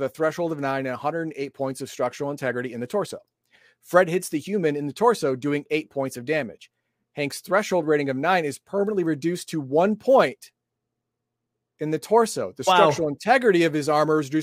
a threshold of nine and 108 points of structural integrity in the torso. Fred hits the human in the torso, doing eight points of damage. Hank's threshold rating of nine is permanently reduced to one point in the torso. The wow. structural integrity of his armor is reduced